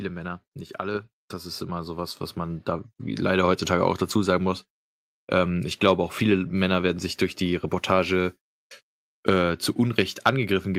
Männer, nicht alle. Das ist immer sowas, was man da leider heutzutage auch dazu sagen muss. Ähm, ich glaube, auch viele Männer werden sich durch die Reportage äh, zu Unrecht angegriffen